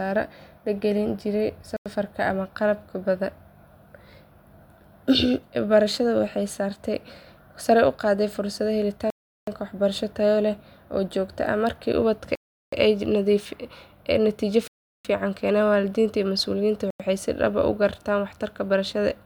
la gelin jiray safarka ama qalabka badan. Ebarashada waxay sare u qaadaysaa fursadda helidda waxbarasho tayo leh oo joogto ah. Markii ubadku ay natiijo fiican keenaan, waalidiinta iyo mas’uuliyiinta waxay si dhab ah u garanayaan waxtarka barashadan